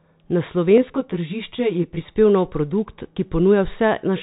Na slovensko tržišče je prispel nov produkt, ki ponuja vse